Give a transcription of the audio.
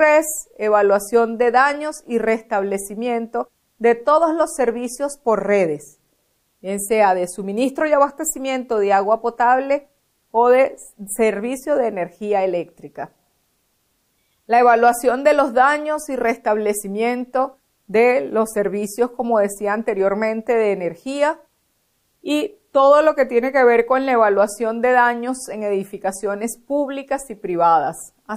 3, evaluación de daños y restablecimiento de todos los servicios por redes, bien sea de suministro y abastecimiento de agua potable o de servicio de energía eléctrica la evaluación de los daños y restablecimiento de los servicios, como decía anteriormente, de energía y todo lo que tiene que ver con la evaluación de daños en edificaciones públicas y privadas,